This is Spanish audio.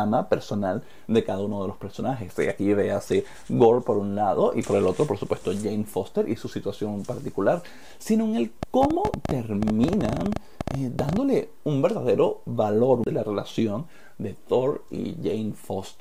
drama personal de cada uno de los personajes. Y aquí ve Gore por un lado y por el otro, por supuesto, Jane Foster y su situación particular. Sino en el cómo terminan eh, dándole un verdadero valor de la relación de Thor y Jane Foster.